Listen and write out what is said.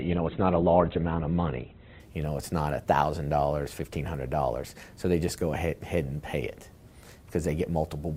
it, you know, it's not a large amount of money. You know, it's not $1,000, $1,500. So they just go ahead, ahead and pay it because they get multiple